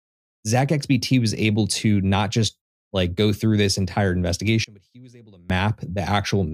Zach XBT was able to not just like go through this entire investigation, but he was able to map the actual